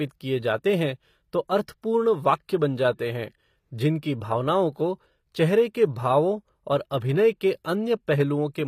किए जाते हैं तो अर्थपूर्ण वाक्य बन जाते हैं, जिनकी भावनाओं को चेहरे के भावों और अभिनय के अन्य पहलुओं के